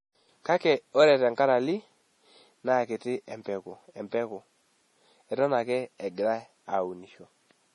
Kake ore tenkarali naa kiti empeku , eton ake egirai aunisho.